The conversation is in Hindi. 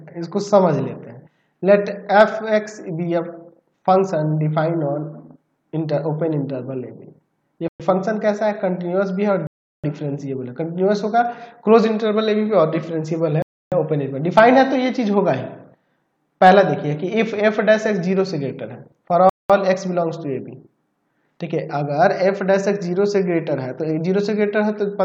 है इसको समझ लेते हैं let F x be a function define on inter open interval A B ये फंक्शन कैसा है कंटिन्यूस भी है और डिफरेंशिएबल है कंटिन्यूस होगा क्लोज इंटरवल ए बी और डिफरेंशिएबल है ओपन इंटरवल डिफाइन है तो ये चीज होगा ही पहला देखिए कि if F dash x zero से ग्रेटर है for all x belongs to A B ठीक है अगर एफ डैश एक्स जीरो से ग्रेटर है तो जीरो से ग्रेटर है तो